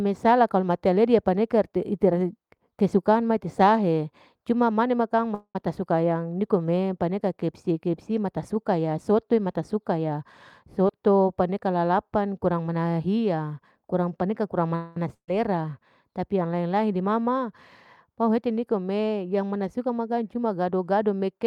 sala kalu mater ledi paneka kesukaan ma iter sahe cuma mane ma kang mata suka yang nikom e, paneka kfc-kfc ma tasuka ya soto ma tasuka ya, soto paneka lalapan orang aman hiya, orang paneka kurang mana selera tapi yang laeng-laeng hidi ma-ma, mau hete nikom e yang mana suka cuman gado-gado, mekeu